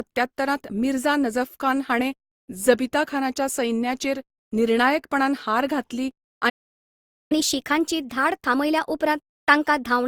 सत्त्यात्तरांत मिर्झा नजफखान हाणें जबिताखानाच्या सैन्याचेर निर्णायकपणान हार घातली आनी शीखांची धाड थांबयल्या उपरांत तांकां